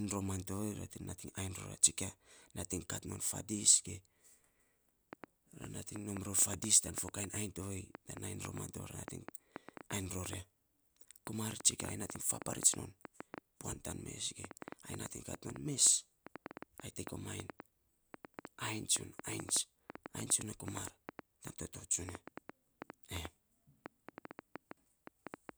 roman tovei ri nating ror ya, tsikia, nating kat non faadis ge ra nating nom ror faadis tan fo kainy ainy tovei tan nainy roman to ra nating aniy ror ya, kumar tsikia, ai natong faparits non puan tan mes ge ai nating kat non mes ai te komaing ainy tsun, ainy tsun, ainy tsun non kumat tan toto tsunia em.